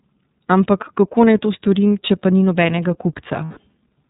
Ampak, kako naj to storim, če pa ni nobenega kupca?